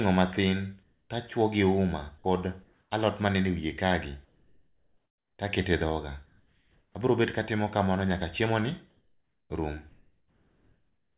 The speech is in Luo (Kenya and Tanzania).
ring'o matin tachuo gi uma kod alot maneno ewiye kaa gi, to aketo e dhoga. Abiro bet katimo kamano nyaka chiemo gi rum.